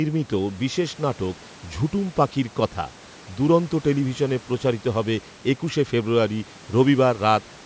নির্মিত বিশেষ নাটক ‘ঝুটুম পাখির কথা’ দুরন্ত টেলিভিশনে প্রচারিত হবে একুশে ফেব্রুয়ারি, রবিবার, রাত